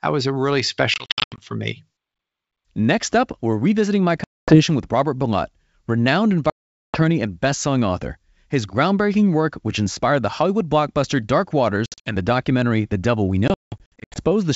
that was a really special time for me. Next up, we're revisiting my conversation with Robert Bilott, renowned environmental attorney and best-selling author. His groundbreaking work, which inspired the Hollywood blockbuster Dark Waters and the documentary The Devil We Know, exposed the